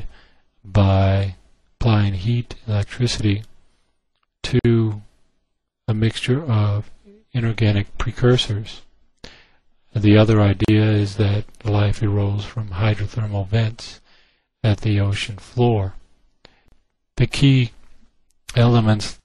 by applying heat, electricity, to a mixture of inorganic precursors. The other idea is that life arose from hydrothermal vents at the ocean floor. The key elements